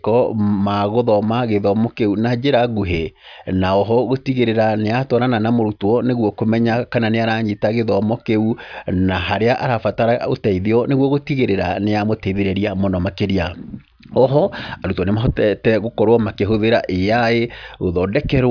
ma gũthoma gĩthomo kĩu na njĩra nguhĩ. Na oho gũtigĩrĩra nĩ yatwarana na mũrutwo nĩgũo kũmenya kana nĩ aranyita gĩthomo kĩu, na harĩa arabatara ũteithio nĩgũo gũtigĩrĩra nĩ yamũteithĩrĩria mũno makĩria. Oho arutwo nĩ mahotete gũkorwo makĩhũthĩra AI, gũthondekerwo